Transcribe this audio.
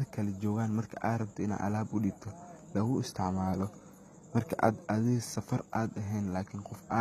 kale jogaan marka ad rabto in ad alab udhibto loogu isticmaalo marka ad adi safar ad ehen lakiin qof